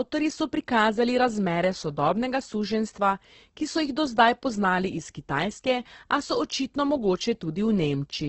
Avtorji so prikazali razmere sodobnega suženjstva, ki so jih do zdaj poznali iz Kitajske, a so očitno mogoče tudi v Nemčiji.